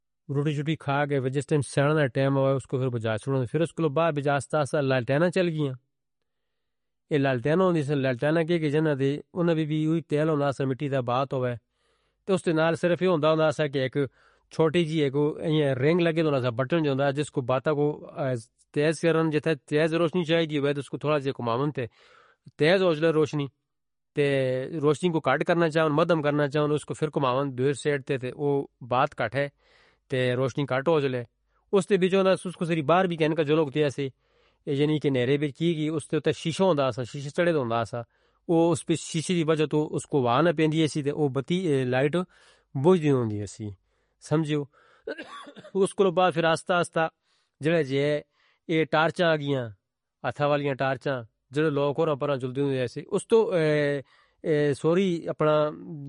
روٹی شٹی کھا گئے ویجستے ہیں سرنا ٹائم ہوئے اس کو پھر بجھا شرون دے پھر اس کو بعد بجھا ستا سا لالٹیناں چل گیاں۔ یہ لالٹین ہوندی سن لالٹیناں کہ جنہاں دی انہاں بھی وہی تیل ہوندا سا مٹی دا بات ہووے۔ تے اس نے نال صرف یہ ہوندہ ہوندہ سا کہ ایک چھوٹی جی ایک رنگ لگی ہوندہ سا بٹن جوندہ جہاں جس کو بات کو تیز کرن جتھے تیز روشنی چاہیے دی وہ اس کو تھوڑا جے کماند تے۔ تیز اجلا روشنی تے روشنی کو کٹ کرنا چاہون مدھم کرنا چاہون اس کو پھر کماند دوئے سیڈ تے تے وہ بات کٹ ہے تے روشنی کٹو اجلے۔ اس نے بیچ ہوندہ اس کو سری بار بھی کہنکہ جو لوگ دئے سے یہ جینی کہ نیرے بھی کی گی اس نے تے شیشوں ہوندہ سا شیش چڑے ہوتا ہوندہ سا اس پر شیش دی وجہ تو اس کو واہ نہ پندی ایسے تھے وہ بتی لائٹ بوجھ دی ہوندی ہے۔ سمجھو اس کو پھر بعد آستہ آستہ جڑے جیہے یہ ٹارچ آگیاں آتھا والی ٹارچاں جڑے لوگ اور اپران جڑ دیوں دے ایسے اس تو سوری اپنا